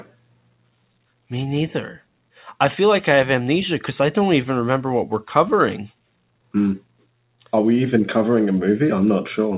Me neither. I feel like I have amnesia because I don't even remember what we're covering. Mm. Are we even covering a movie? I'm not sure.